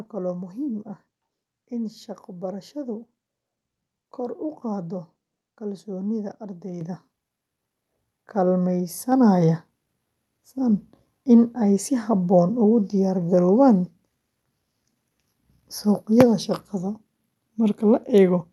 kaloo muhiim ah in shaqo-barashadu kor u qaaddo kalsoonida ardayda, kaalmaysaana in ay si habboon ugu diyaar garoobaan suuqyada shaqada. Marka la eego